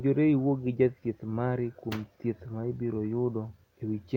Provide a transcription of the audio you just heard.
iwuo gi jathieth mari kuom thieth ma ibiro yudo e wi